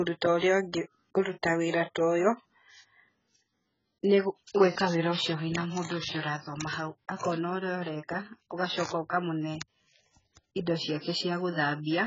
kũrũta ũria ũngĩ kũrũta wĩra ta ũyũ, nĩ gwĩka wĩra ũcio wena mũndũ ũcio ũrathoma hau, akona ũrĩa ũreka, ũgacoka ũkamũne indo ciake cia gũthambia